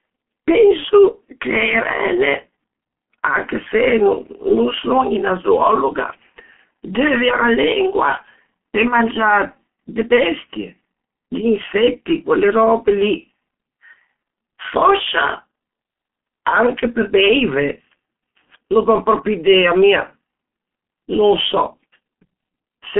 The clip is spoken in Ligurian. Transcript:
Penso che e ræne, anche se no son unna zoòloga, deuvian a lengua pe mangiâ de bestie, di insetti, quelle röbe lì. Fòscia anche pe beive, no gh'ò pròpio idea, mia. No ô sò.